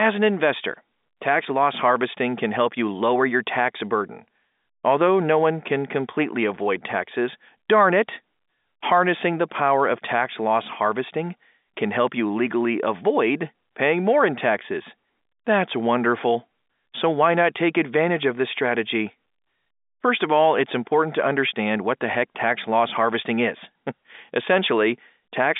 As an investor, tax loss harvesting can help you lower your tax burden. Although no one can completely avoid taxes, darn it, harnessing the power of tax loss harvesting can help you legally avoid paying more in taxes. That's wonderful. So why not take advantage of this strategy? First of all, it's important to understand what the heck tax loss harvesting is. Essentially, Tax